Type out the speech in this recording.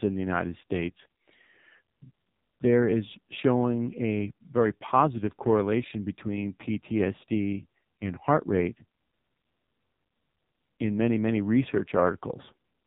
in the United States, there is showing a very positive correlation between PTSD and heart rate in many, many research articles